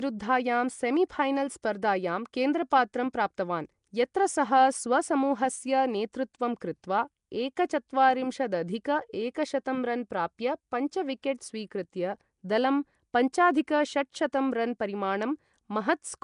बङ्गालविरुद्धायां semifinal स्पर्धायां केन्द्रपात्रं प्राप्तवान्, यत्र सः स्वसमूहस्य नेतृत्वं कृत्वा एकचत्वारिंशदधिक एकशतं रन् प्राप्य पञ्च विकेट् स्वीकृत्य दलं पञ्चाधिक षट्शतं रन् परिमाणं, महत्